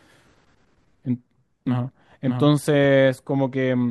En- ajá. Entonces, como que mm,